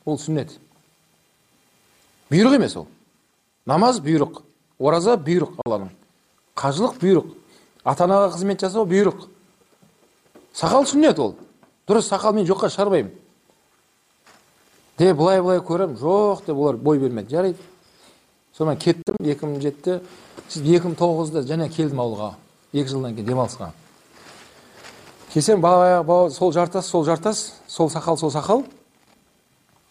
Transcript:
ол сүннет бұйрық емес ол намаз бұйрық ораза бұйрық алланың қажылық бұйрық ата анаға қызмет жасау бұйрық сақал сүннет ол дұрыс сақал мен жоққа шығармаймын де былай былай көремін жоқ деп олар бой бермеді жарайды сонымен кеттім 2007 екі мың тоғызда және келдім ауылға екі жылдан кейін демалысқа келсем баяғы сол жартас сол жартас сол сақал сол сақал